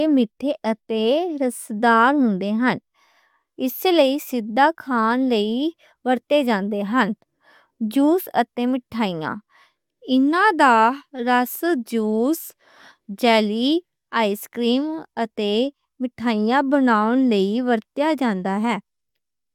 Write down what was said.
مٹھے اتے رسدار ہندے ہن۔ اس لئی سیدھا کھان لئی ورتے جاندے ہن۔ جوس اتے مٹھائیاں، انہاں دا رس، جوس، جیلی، آئس کریم اتے مٹھائیاں بناون لئی ورتے جاندا ہے۔